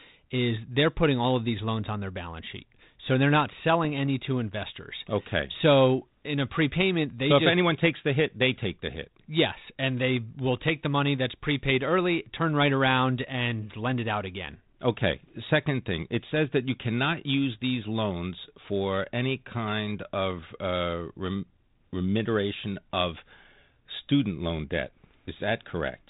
is they're putting all of these loans on their balance sheet. So they're not selling any to investors. Okay. So in a prepayment, they so if anyone takes the hit, they take the hit. Yes, and they will take the money that's prepaid early, turn right around, and lend it out again. Okay. Second thing, it says that you cannot use these loans for any kind of uh, rem- remuneration of student loan debt. Is that correct?